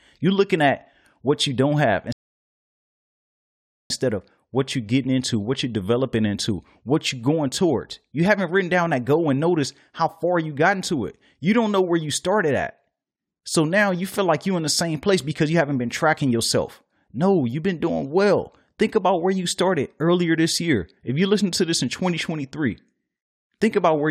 You're looking at what you don't have instead of what you're getting into, what you're developing into, what you're going towards. You haven't written down that goal and notice how far you got into it. You don't know where you started at. So now you feel like you're in the same place because you haven't been tracking yourself. No, you've been doing well. Think about where you started earlier this year. If you listen to this in 2023, think about where